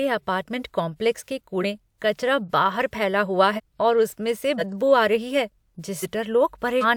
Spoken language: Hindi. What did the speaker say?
अपार्टमेंट कॉम्प्लेक्स के में कचरा बाबर फैला हुआ और उसमें से बदबू आ रही है जिससे विज़िटर लोग परेशान